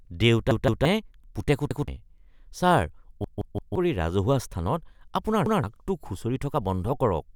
দেউতাক যেনে, পুতেকো তেনে। ছাৰ, অনুগ্ৰহ কৰি ৰাজহুৱা স্থানত আপোনাৰ নাকটো খুঁচৰি থকা বন্ধ কৰক।